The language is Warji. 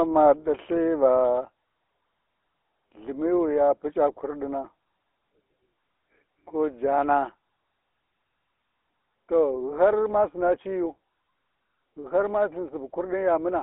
mu ɗalthiva Lthini wi ya puc’a kurɗina ko jana to har ma Sinaa ciyu, ghi har ma Lthin Subu kurdin ya muna,